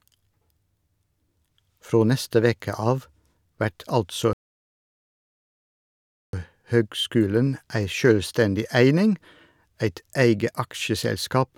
Frå neste veke av vert altså høgskulen ei sjølvstendig eining, eit eige aksjeselskap